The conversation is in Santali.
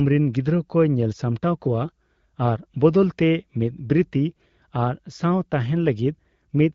ᱟᱢᱨᱤᱱ ᱜᱤᱫᱽᱨᱟᱹ ᱠᱚᱭ ᱧᱮᱞᱥᱟᱢᱴᱟᱣ ᱠᱚᱣᱟ ᱟᱨ ᱵᱚᱫᱚᱞ ᱛᱮ ᱢᱤᱫ ᱵᱨᱤᱛᱤ ᱟᱨ ᱥᱟᱣ ᱛᱟᱦᱮᱱ ᱞᱟᱹᱜᱤᱫ ᱢᱤᱫ